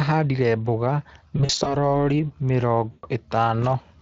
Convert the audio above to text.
Arahandire mboga micorori mĩrongo itano.